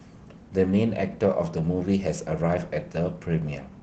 the main actor of the movie has arrived at the premiere